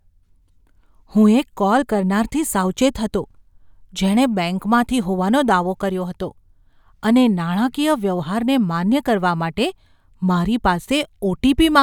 હું એક કોલ કરનારથી સાવચેત હતો, જેણે બેંકમાંથી હોવાનો દાવો કર્યો હતો અને નાણાકીય વ્યવહારને માન્ય કરવા માટે મારી પાસે ઓ.ટી.પી.